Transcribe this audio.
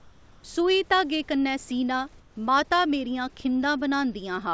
सुई धागे कन्नै सीना माता मेरियां खिंदा बनांदियां हा